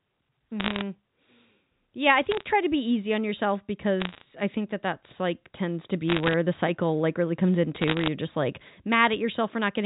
Mm-hmm yeah i think try to be easy on yourself because i think that that's like tends to be where the cycle like really comes into where you're just like mad at yourself for not getting